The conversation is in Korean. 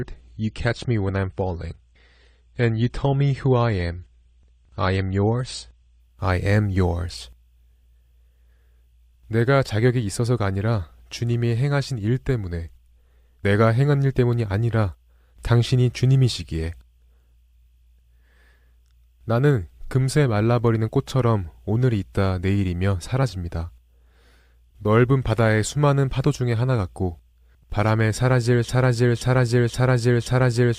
you catch me when I'm falling. And you tell me who I am. I am yours. I am yours. 내가 자격이 있어서가 아니라 주님이 행하신 일 때문에, 내가 행한 일 때문이 아니라 당신이 주님이시기에 나는 금세 말라버리는 꽃처럼 오늘이 있다 내일이며 사라집니다. 넓은 바다의 수많은 파도 중에 하나 같고 바람에 사라질